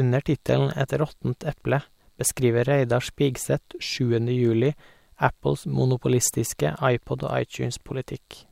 Under tittelen «Et råttent eple» beskriver Reidar Spigseth 7. juli Apples monopolistiske iPod- og iTunes-politikk.